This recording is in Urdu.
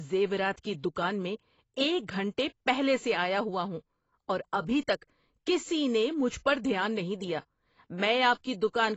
زیورات کی دکان میں ایک گھنٹے پہلے سے آیا ہوا ہوں اور ابھی تک کسی نے مجھ پر دھیان نہیں دیا۔ میں آپ کی دکان